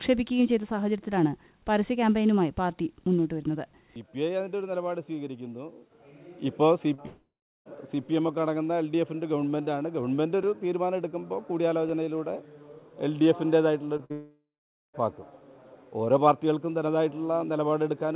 ആക്ഷേപിക്കുകയും ചെയ്ത സാഹചര്യത്തിലാണ് പരസ്യ ക്യാമ്പയിനുമായി പാർട്ടി മുന്നോട്ട് വരുന്നത് സി പി ഐ അതിൻ്റെ ഒരു നിലപാട് സ്വീകരിക്കുന്നു ഇപ്പോൾ സി പി സി പി എമ്മൊക്കെ അടങ്ങുന്ന എൽ ഡി എഫിൻ്റെ ഗവൺമെൻറ്റാണ് ഗവൺമെൻറ് ഒരു തീരുമാനം എടുക്കുമ്പോൾ കൂടിയാലോചനയിലൂടെ എൽ ഡി ഒരു നടപ്പാക്കും ഓരോ പാർട്ടികൾക്കും തനതായിട്ടുള്ള നിലപാടെടുക്കാനോ